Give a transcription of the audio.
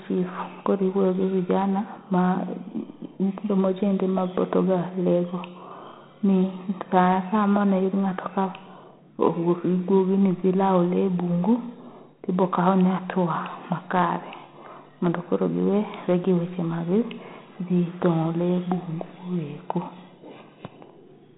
Chief. Koriwuoyo gi vijana, ma nyithindo mojende maboto ga le go. Mi sa asaya maniyud ng'ato kowuok gi guogi ni dhi lawo le e bungu, tibokawne atua makare mondo koro giwe re gi weche mag dhi tong'o le bungu eko.